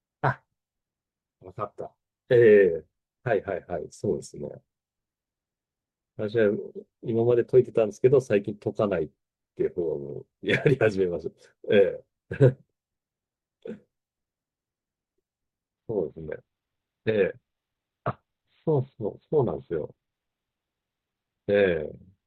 あ、わかった。ええ。はいはいはい。そうですね。私は今まで解いてたんですけど、最近解かないっていう方をやり始めました。ええ。そうですね。ええ。あ、そうそう、そうなんですよ。ええ。